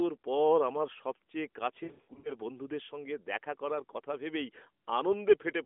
পর আমার সবচেয়ে কাছের স্কুলের বন্ধুদের সঙ্গে দেখা করার কথা ভেবেই আনন্দে ফেটে